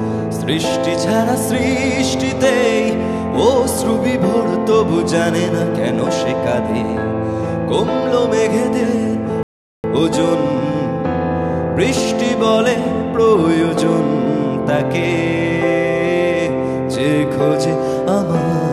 সৃষ্টি ছাড়া সৃষ্টিতে ও শ্রুবি ভোর তবু জানে না কেন সে কাঁদে কমলো দে ওজন বৃষ্টি বলে প্রয়োজন তাকে যে খোঁজে আমার